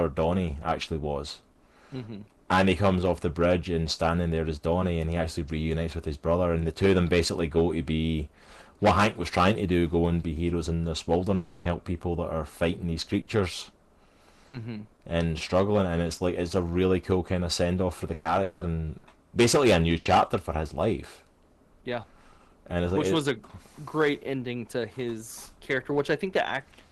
Donnie actually was. Mm-hmm. And he comes off the bridge, and standing there is Donnie, and he actually reunites with his brother, and the two of them basically go to be what Hank was trying to do: go and be heroes in this wilderness help people that are fighting these creatures. Mm-hmm. and struggling and it's like it's a really cool kind of send off for the character and basically a new chapter for his life yeah and which like, was it... a great ending to his character, which I think the act